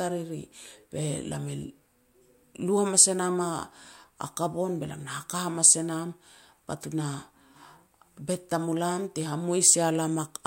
tariri." Be lam e lu hamas e nam a-a kabon be lam na haka hamas e nam patun a bed tamulam te hamois ia lam